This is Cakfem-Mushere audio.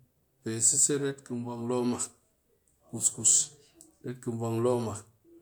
pe sise ret ka vwang loo mak kus-kus, ret ka vwang loo mak